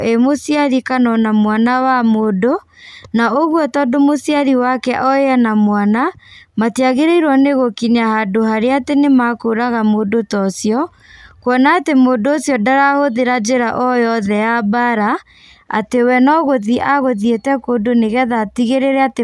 e mũciari kana ona mwana wa mũndũ, na ũguo tondũ mũciari wake oĩ ena mwana, matiagĩrĩirwo nĩgũkinya handũ harĩa atĩ nĩmakũraga mũndũ ta ũcio, kuona atĩ mũndũ ũcio ndarahũthĩra njĩra o yothe ya mbara, atĩ we no gũthiĩ agũthiĩte kũndũ nĩgetha atigĩrĩre atĩ